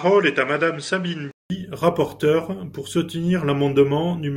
parole est à Madame Sabine Buis, rapporteure, pour soutenir l’amendement